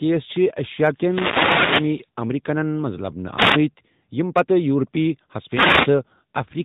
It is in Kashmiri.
كیس چھِ ایشیا كین تہٕ مقٲمی امریكنن منز لبنہٕ آمٕتۍ، ییٚمہِ پتہٕ یورپی ، ہِسپینِک تہٕ افریكن